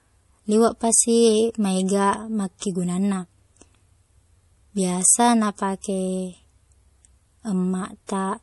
liweqpesi e- maega makkegunanna biasa napake emmaqta